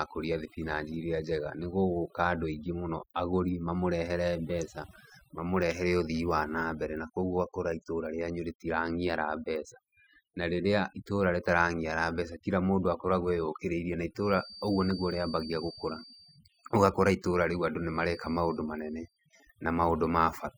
mũrakũria thibinanji irĩa njega, nĩ gũgũka andũ aingĩ mũno, agũri mamũrehere mbeca, mamũrehere ũthii wa na mbere. Na kũguo ũgakora itũũra rĩanyu rĩtirang'iara mbeca. Na rĩrĩa itũũra rĩtarang'iara mbeca, kira mũndũ akoragwo eyũkĩrĩirie, na itũũra ũguo nĩguo rĩambagia gũkũra. Ũgakora itũũra rĩu andũ nĩ mareka maũndũ manene na maũndũ ma bata.